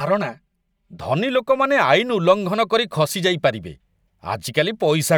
ଧାରଣା ଧନୀ ଲୋକମାନେ ଆଇନ ଉଲ୍ଲଙ୍ଘନ କରି ଖସିଯାଇପାରିବେ। ଆଜିକାଲି ପଇସା